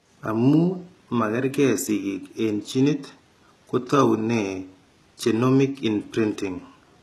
Amu magerge sigik eng' ginit kotoune genomic imprinting.